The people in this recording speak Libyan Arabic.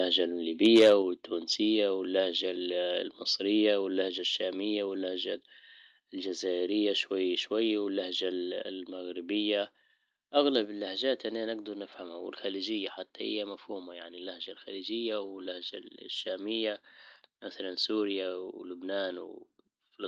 اللهجة الليبية والتونسية واللهجة المصرية واللهجة الشامية واللهجة الجزائرية شوية شوية واللهجة المغربية اغلب اللهجات انا نجدر نفهمها والخليجية حتى هي مفهومة يعني اللهجة الشامية مثلا سوريا ولبنان وفلسطين